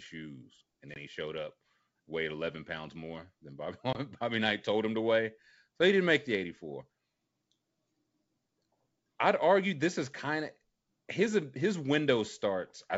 shoes. And then he showed up, weighed 11 pounds more than Bobby, Bobby Knight told him to weigh. So he didn't make the 84. I'd argue this is kind of his his window starts, I